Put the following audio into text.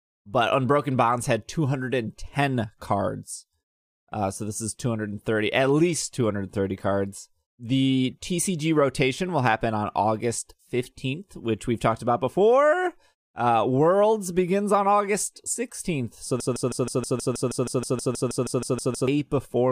But Unbroken Bonds had 210 cards. Uh, so this is 230, at least 230 cards. The TCG rotation will happen on August 15th, which we've talked about before. Uh, Worlds begins on August 16th. So they day before